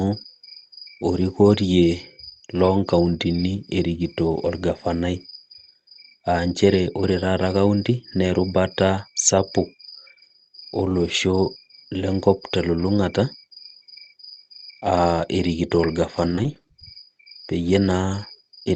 orikorie loonkauntini erikito olgavanai aa inchere ore taata kaunti nee eributa sapuk olosho lenkop telulungata aa erikitok olgavanai peyie naa